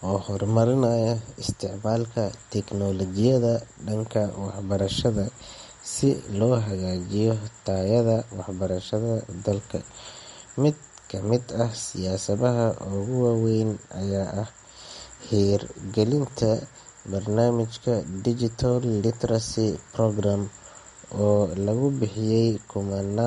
lagu horumarinayo isticmaalka teknoolojiyadda gudaha waaxda waxbarashada, si loo hagaajiyo tayada waxbarashada ee dalka. Mid ka mid ah siyaasadaha ugu waaweyn waa hirgelinta barnaamijka Digital Literacy Programme, kaas oo lagu bixiyey kumannaan